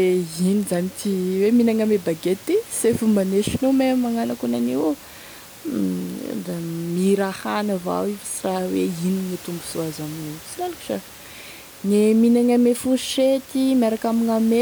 hoe ino zany ty hoe mihinagny ame baguette ty, sy fombane sinoa mein e magnano akonan'io da mihira hany avao io fa sy raha hoe ino e tombosoa azo amin'io sy lalako sa gne minagny ame fourchette miaraka amigna